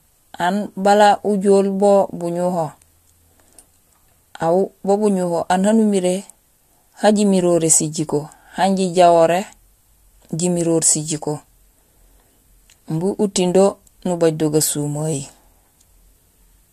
Aan bala ujool bo buñuho, aw bo buñuho aan haan umiré han jimiroré sijiko, han jijahoré, jimiroor sijiko imbi utiiŋ do nubay do gasumay